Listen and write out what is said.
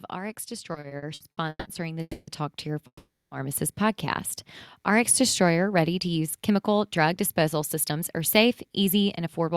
RX Destroyer sponsoring the Talk to Your Pharmacist podcast. RX Destroyer ready to use chemical drug disposal systems are safe, easy, and affordable